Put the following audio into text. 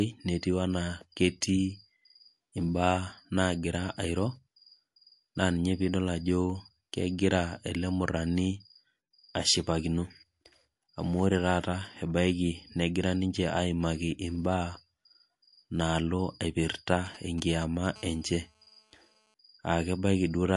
naa keyieu enaa ketii mbaa airo naa ena peidol Ajo kegira ele murani ashipakinoamu ore taata ebaiki negira niche ayimaki mbaa nalo aipirta kiama enye aa kebaiki